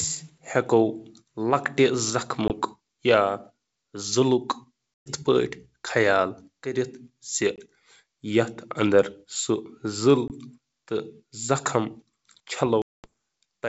قدمن پیٚٹھ اَتھٕ چھلنہٕ خٲطرٕ۔ اَتھٕ چھۄلِو۔ اَمہِ سۭتۍ چھُ لاگہٕ نِش بچنَس منٛز مدد خوٗن یُن رُکٲو۔ معموٗلی زخم تہٕ سکریپ چھِ عموٗمَن